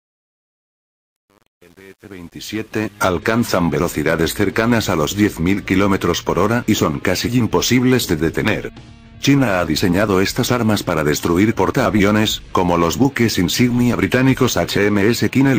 DF-17 y su sucesor, el DF-27, alcanzan velocidades cercanas a los 10.000 km por hora y son casi imposibles de detener. China ha diseñado estas armas para destruir portaaviones, como los buques insignia británicos HMS Queen